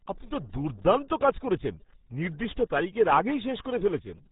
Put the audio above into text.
আপনি তো দুর্দান্ত কাজ করেছেন, নির্দিষ্ট তারিখের আগেই শেষ করে ফেলেছেন!